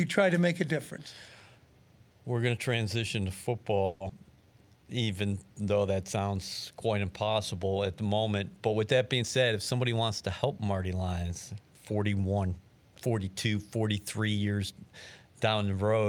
try to make a difference. We're going to transition to football, even though that sounds quite impossible at the moment. But with that being said, if somebody wants to help Marty Lyons, 41, 42, 43 years down the road